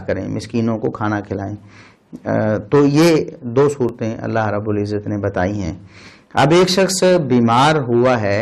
करें मिसकीनों को खाना खिलाएं तो ये दो सूरतें अल्लाह रब्बुल इज़्ज़त ने बताई हैं अब एक शख्स बीमार हुआ है